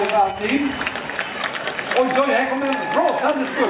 till. Oj, oj, här kommer en rasande